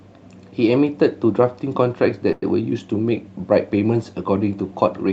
he admitted to drafting contracts that were used to make bribe payments according to court